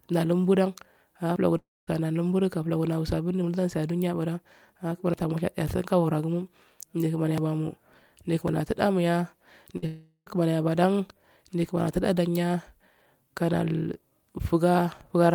Na lumbudan haa fulugo husana lambu ka du do nalumbu kano bulan na hasa nanbu do yiro mulkessi mo shadiyasun kawaragumu nye kumeni yabamu ye yatu damo ya meihakgugo kumani yabadan lil kumani yati dadonya garar fugga garasi